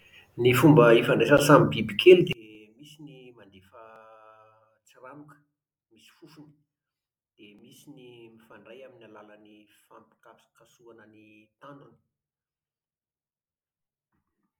Ny fomba ifandraisan'ny samy bibikely dia misy ny mandefa tsiranoka misy fofony, dia misy ny mifandray amin'ny alàlan'ny fampikasokasohana ny tandrony